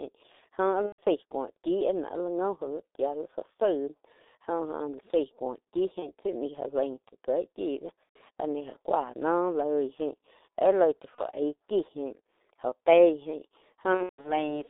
jain jo áh zaí cuó chi áh li ngo li chi li záh saig jo-jo lá zaí cúo chi jain tsi ni já lain tsá kieg chi do. Áh ni já cuá no loig jain éh laig tá fua aíh chi ján jo teíg jain óh ni gá lain